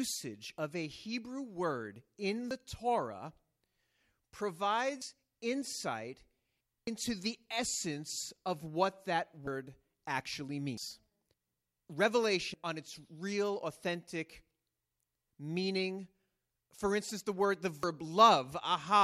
usage of a Hebrew word in the Torah provides insight into the essence of what that word actually means. Revelation on its real, authentic meaning. For instance, the word, the verb love, ahav,